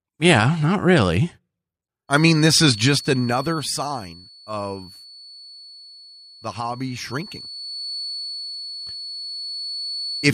yeah, not really. I mean, this is just another sign of the hobby shrinking if